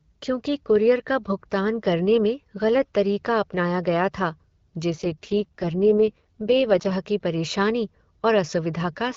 क्योंकि कूरियर का भुगतान करने में गलत तरीका अपनाया गया था, जिसे ठीक करने में बेवजह की परेशानी और असुविधा का